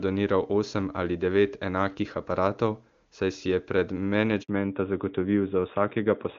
doniral osem ali devet enakih aparatov, saj si je prek menedžmenta zagotovil za vsakega